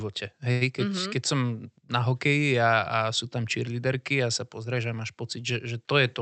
živote. Hej, keď, mm-hmm. keď som na hokeji a, a sú tam cheerleaderky a sa sa pozrieš a máš pocit, že, že to je to,